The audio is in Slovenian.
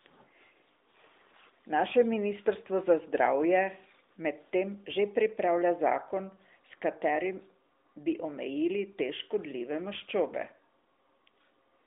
Naše ministrstvo za zdravje medtem že pripravlja zakon s katerim bi omejili te škodljive maščobe.